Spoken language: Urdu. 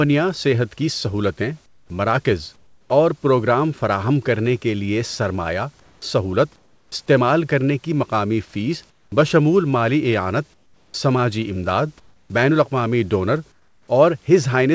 کمپنیاں صحت کی سہولتیں، مراکز اور پروگرام فراہم کرنے کے لیے سرمایہ سہولت استعمال کرنے کی مقامی فیس بشمول مالی اعانت، سماجی امداد، بین الاقوامی ڈونر اور ہز ہائینس